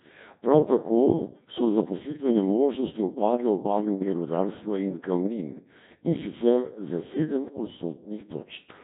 Prav tako so zaposlitvene možnosti upadle v panogi rudarstva in kamnin, in sicer za sedem odstotnih točk.